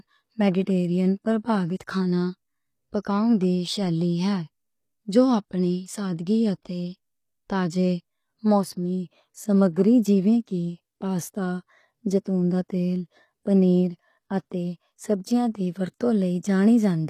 میڈیٹیرین پربھاوت کھانا پکاؤن دی شےلی ہے۔ جو اپنی سادگی اتے تازے موسمی سمگری جیویں کہ پاستا، زیتون دا تیل، پنیر اتے سبزیاں دی ورتوں لئی جانی جاندی